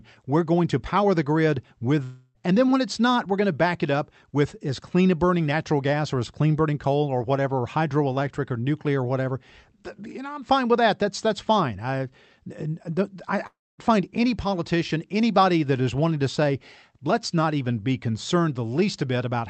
we're going to power the grid with and then when it's not we're going to back it up with as clean a burning natural gas or as clean burning coal or whatever or hydroelectric or nuclear or whatever you know I'm fine with that that's that's fine I I, find any politician anybody that is wanting to say let's not even be concerned the least a bit about